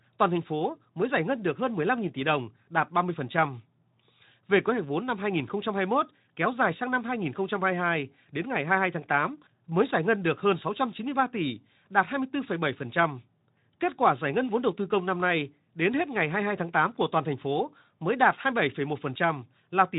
toàn thành phố mới giải ngân được hơn 15.000 tỷ đồng, đạt 30%. Về kế hoạch vốn năm 2021 kéo dài sang năm 2022 đến ngày 22 tháng 8 mới giải ngân được hơn 693 tỷ, đạt 24,7%. Kết quả giải ngân vốn đầu tư công năm nay Đến hết ngày 22 tháng 8 của toàn thành phố mới đạt 27,1% là tỷ